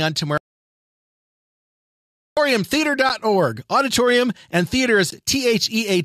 on tomorrow auditoriumtheatre.org. Auditorium and theater is